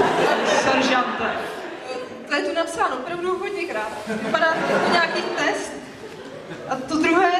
napsáno, opravdu hodně krát. Vypadá to nějaký test. A to druhé